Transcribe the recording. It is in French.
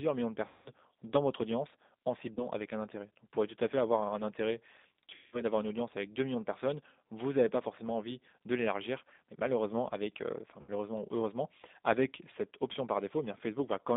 millions de personnes dans votre audience en ciblant avec un intérêt. vous pourrez tout à fait avoir un intérêt qui d'avoir une audience avec 2 millions de personnes, vous n'avez pas forcément envie de l'élargir. Mais malheureusement, avec, euh, enfin malheureusement ou heureusement, avec cette option par défaut, eh bien Facebook va quand